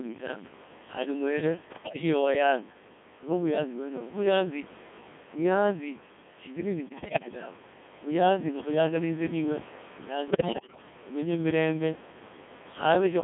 uritsanga khandi umuhere tsia wayanza ni ibwo buyanzi bwene obo. khu buyanzi shitsiri ni tsisendi tawe buyanzi ni khuyanzana inze na iwe khumenye mu milembe khukhabe tsia